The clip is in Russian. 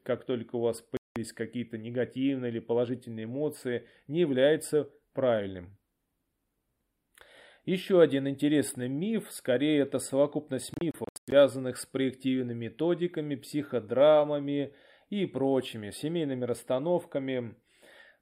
как только у вас появились какие-то негативные или положительные эмоции, не является правильным. Еще один интересный миф, скорее это совокупность мифов, связанных с проективными методиками, психодрамами и прочими семейными расстановками.